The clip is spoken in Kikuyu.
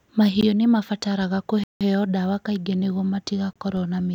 Mahiũ nĩ mabataraga kũheo ndawa kaingĩ nĩguo matigakorũo na